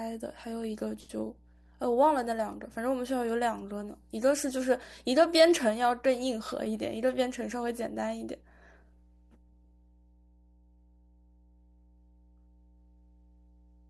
的，还有一个就，哎，我忘了那两个，反正我们学校有两个呢，一个是就是一个编程要更硬核一点，一个编程稍微简单一点，